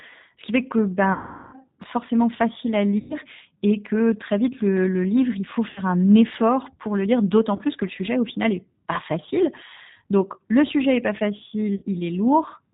ce qui fait que ben forcément facile à lire et que très vite le, livre, il faut faire un effort pour le lire, d'autant plus que le sujet au final est pas facile. Donc le sujet est pas facile, il est lourd,